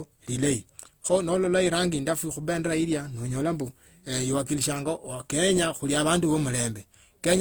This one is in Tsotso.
lileyi. Kho nolola ombu iwakilishanga va vakenya khuvele avandu vomulembe. Kenya